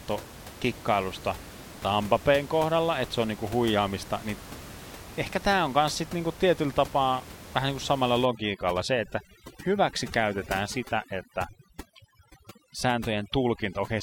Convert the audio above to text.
palkkakattokikkailusta Tampapeen kohdalla, että se on niin huijaamista, niin ehkä tämä on myös sitten niin tietyllä tapaa vähän niin kuin samalla logiikalla se, että hyväksi käytetään sitä, että sääntöjen tulkinta, okei